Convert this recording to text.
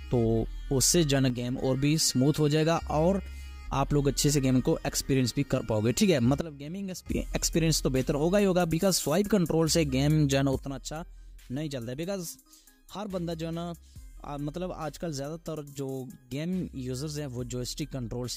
तो उससे जो है ना गेम और भी स्मूथ हो जाएगा और आप लोग अच्छे से गेम को एक्सपीरियंस भी कर पाओगे ठीक है मतलब गेमिंग एक्सपीरियंस तो बेहतर होगा ही होगा बिकॉज स्वाइप कंट्रोल से गेम जो है ना उतना अच्छा नहीं चलता है बिकॉज हर बंदा जो है ना आ, मतलब आजकल ज़्यादातर जो गेम यूज़र्स हैं वो जॉयस्टिक कंट्रोल